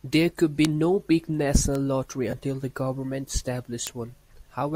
There could be no big national lottery until the Government established one,